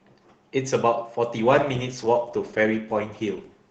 it's about forty one minutes' walk to Fairy Point Hill